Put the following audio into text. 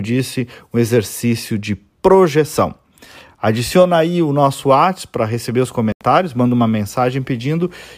disse, um exercício de projeção. Adiciona aí o nosso WhatsApp para receber os comentários, manda uma mensagem pedindo